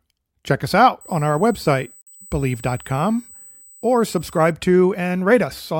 Check us out on our website, bleav.com, or subscribe to and rate us